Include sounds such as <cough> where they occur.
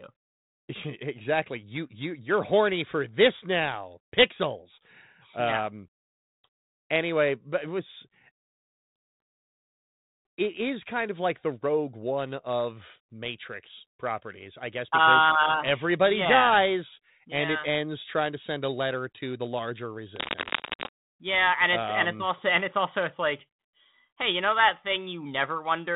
<laughs> exactly. You you you're horny for this now. Pixels. <laughs> Yeah. Um anyway, but it was it is kind of like the rogue one of matrix properties i guess because uh, everybody yeah. dies and yeah. it ends trying to send a letter to the larger resistance yeah and it's um, and it's um also and it's also it's like hey, you know that thing you never wondered